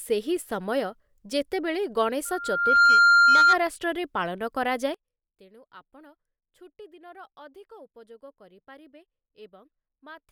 ସେହି ସମୟ, ଯେତେବେଳେ ଗଣେଶ ଚତୁର୍ଥୀ ମହାରାଷ୍ଟ୍ରରେ ପାଳନ କରାଯାଏ, ତେଣୁ ଆପଣ ଛୁଟିଦିନର ଅଧିକ ଉପଯୋଗ କରିପାରିବେ ଏବଂ